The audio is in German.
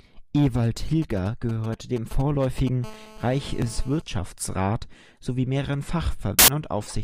Ewald Hilger gehörte dem Vorläufigen Reichswirtschaftsrat sowie mehreren Fachverbänden